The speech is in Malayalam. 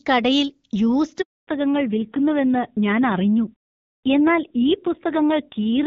കടയിൽ യൂസ്ഡ് പുസ്തകങ്ങൾ വിൽക്കുന്നുവെന്നു ഞാനറിഞ്ഞു. എന്നാൽ ഈ പുസ്തകങ്ങൾ കീറി